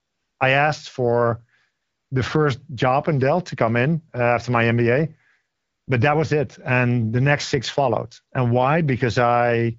I asked for the first job in Dell to come in uh, after my MBA but that was it. And the next six followed. And why? Because I